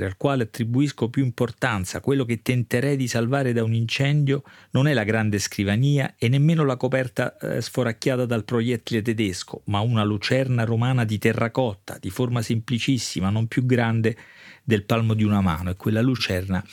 al quale attribuisco più importanza, quello che tenterei di salvare da un incendio, non è la grande scrivania e nemmeno la coperta eh, sforacchiata dal proiettile tedesco, ma una lucerna romana di terracotta, di forma semplicissima, non più grande del palmo di una mano, e quella lucerna